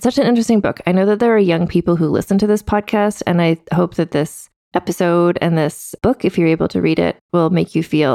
such an interesting book. I know that there are young people who listen to this podcast, and I hope that this episode and this book, if you're able to read it, will make you feel